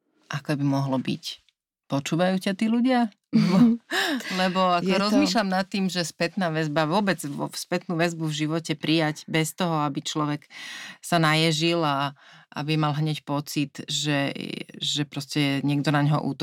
ako by mohlo byť? počúvajú ťa tí ľudia? Lebo, mhm. lebo ako rozmýšľam to... nad tým, že spätná väzba, vôbec spätnú väzbu v živote prijať bez toho, aby človek sa naježil a aby mal hneď pocit, že, že proste niekto na ňo